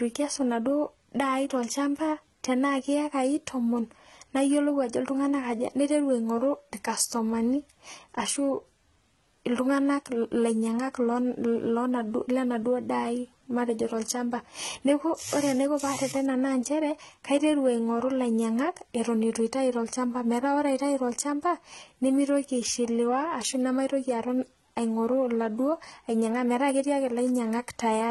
aikesu enaduo daai tolchamba naaki iyekai tomon, nayiolou ajo iltung'anak aja aiteru aing'oru irkastomani ashu iltung'anak ilainyang'ak lenaduo daa ai matejo tolchamba. Neeku ore enaiko paarretena naa nchere, kaiteru aing'oru ilainyang'ak eton etu aitai tolchamba meeta ore aitai tolchamba nemitoki aishiliwa ashu nemaitoki aton aing'oru iladuo ainyang'ak. Metaa ketii ake ilainyang'ak tayari